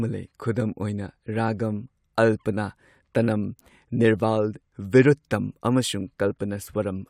ꯂꯩ꯫ ꯈꯨꯗꯝ ꯑꯣꯏꯅ ꯔꯥꯒꯝ, ꯑꯜꯄꯅꯥ, ꯇꯅꯝ, ꯅꯤꯔꯚꯥꯜ, ꯕꯤꯔꯨꯠꯇꯝ, ꯑꯃꯁꯨꯡ ꯀꯜꯄꯅꯥꯁ꯭ꯋꯥꯔꯝ